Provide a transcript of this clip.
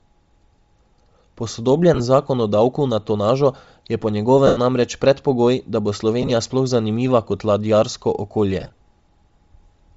Posodobljen zakon o davku na tonažo je po njegovem namreč predpogoj, da bo Slovenija sploh zanimiva kot ladjarsko okolje.